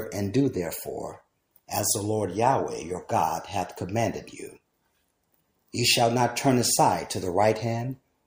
and do therefore, as the Lord Yahweh your God hath commanded you. Ye shall not turn aside to the right hand